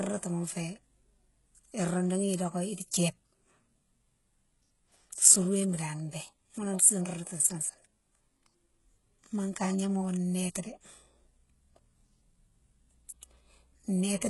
roudoutouma fé, iroudoughi, idokéghi di thiébe, sourwéne dane mbé ghounne roudoutou sousoune. Mankagno ma ghounne néti dé, néti